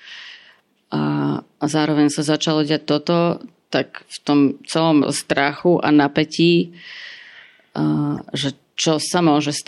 a, a zároveň sa začalo diať toto, tak v tom celom strachu a napätí, a, že čo sa môže